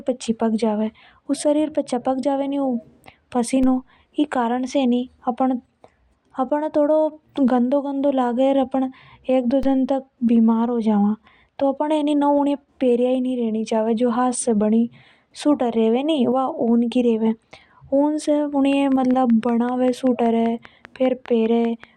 से चिपक जावे पसीना से अपन ने गंदे जैसे लगे। ज्यादातर लोग